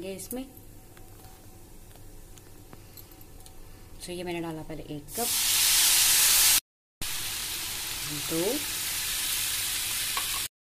इसमें तो ये मैंने डाला पहले एक कप दो